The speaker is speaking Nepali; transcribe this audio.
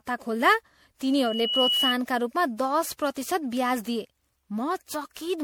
खाता खोल्दा तिनीहरूले प्रोत्साहनका रूपमा दस प्रतिशत ब्याज दिए, म चकित